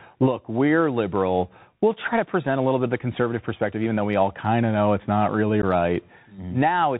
look, we're liberal. We'll try to present a little bit of the conservative perspective, even though we all kind of know it's not really right. Mm-hmm. Now